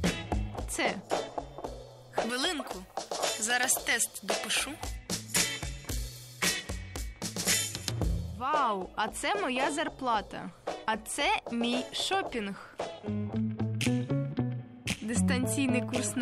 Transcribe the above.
Це. Хвилинку. Зараз тест допишу. Вау! А це моя зарплата. А це мій шопінг дистанційний курс